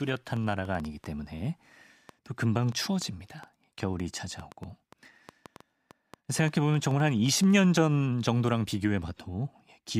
뚜렷한 나라가 아니기 때문에 또 금방 추워집니다. 겨울이 찾아오고. 생각해보면 정말 한 20년 전 정도랑 비교해봐도